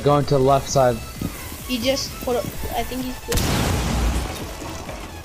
going to the left side. He just put up. I think he's. Pushed.